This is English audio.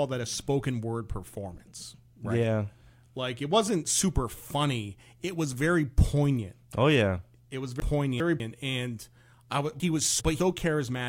that a spoken word performance. Right? Yeah. Like it wasn't super funny. It was very poignant. Oh yeah. It was very poignant and I w- but he was so charismatic